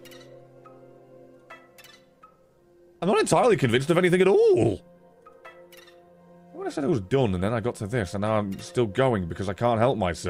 I'm not entirely convinced of anything at all. When I said I was done, and then I got to this, and now I'm still going because I can't help myself.